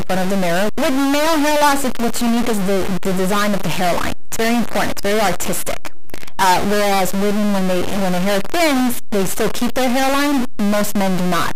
front of the mirror. With male hair loss, it, what's unique is the, the design of the hairline. It's very important. It's very artistic. Uh, whereas women, when they when their hair thins, they still keep their hairline. Most men do not.